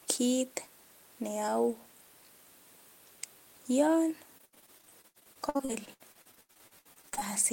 kit neau yon kagel kasit